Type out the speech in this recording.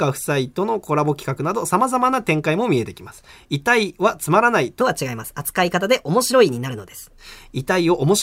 川夫妻とのコラボ企画など様々な展開も見えてきます。痛いはつまらないとは違います。扱い方で面白いになるのです。痛いを面白